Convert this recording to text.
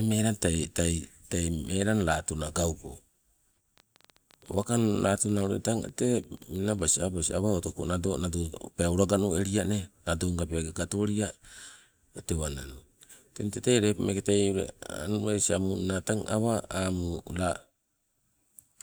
melang tei, tei melang latona gauko. Wakang latona ule tang tee menabas apas awa otoko nado pee olowa ganolia nee, nadonga pee gatolia tewananing teng tete lepo advice amungna tee tang awa amu la